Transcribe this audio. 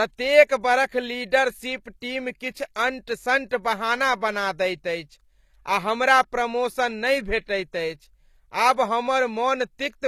प्रत्येक बरख leadership team किछु अंट शंट बहाना बना दैत अछि आ हमरा प्रमोशन नहि भेटैत अछि ,आब हमर मन तिक्त